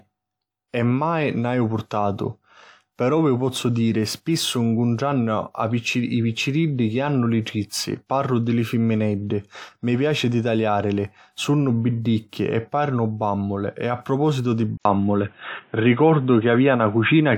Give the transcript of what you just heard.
e mai nn'haju purtatu. Però vi pozzu diri, spissu ncuntrannu a... i picciriddi chi hannu li trizzi, parru di li fimmineddi, mi piaci di taliàrili, sunnu biddicchi, e pàrinu bàmmuli. E a propòsitu di bàmmuli, ricordu chi avìa na cucina